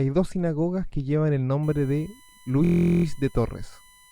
hay dos sinagogas que llevan el nombre de "Luis de Torres".